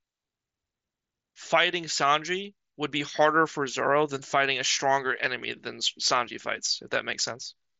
fighting Sanji would be harder for Zoro than fighting a stronger enemy than Sanji fights, if that makes sense.